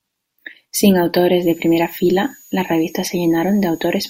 Sin autores de primera fila, las revistas se llenaron de autores